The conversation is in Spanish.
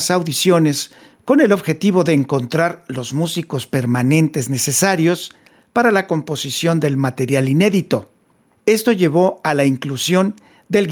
audiciones con el objetivo de encontrar los músicos permanentes necesarios para la composición del material inédito. Esto llevó a la inclusión del